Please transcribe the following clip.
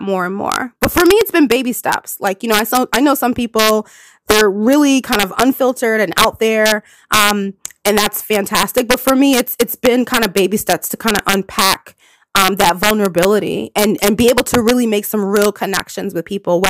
more and more. But for me, it's been baby steps. Like you know, I so I know some people they're really kind of unfiltered and out there, um, and that's fantastic. But for me, it's it's been kind of baby steps to kind of unpack. Um, that vulnerability and and be able to really make some real connections with people,